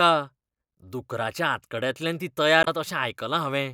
दुकराच्या आंतकड्यांतल्यान ती तयार करतात अशें आयकलां हांवें.